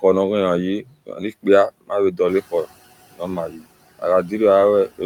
niga aua manu okpi kpa mavadulahu ni mwya ageorawa ani